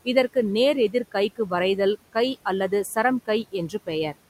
இதற்கு நேர் எதிர் கைக்கு வரைதல் கை அல்லது சரம் கை என்று பெயர்.